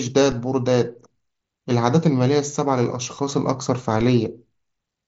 داد بور داد العادات المالية السبعة للاشخاص الاكثر فعالية